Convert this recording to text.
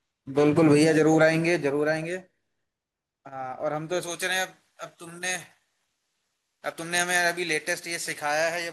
बिल्कुल भैया जरूर आएंगे जरूर आएंगे हाँ और हम तो सोच रहे हैं अब अब तुमने अब तुमने हमें अभी लेटेस्ट ये सिखाया है ये